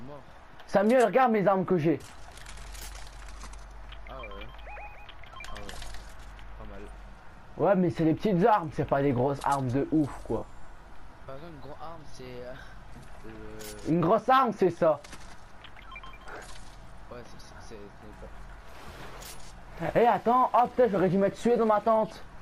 ça mieux regarde mes armes que j'ai. Ah ouais. Ah ouais. Pas mal. Ouais, mais c'est les petites armes, c'est pas des grosses armes de ouf quoi. une grosse arme, c'est. Euh, une grosse arme, c'est ça. Ouais, c'est. Eh, attends, oh j'aurais dû mettre sué dans ma tente.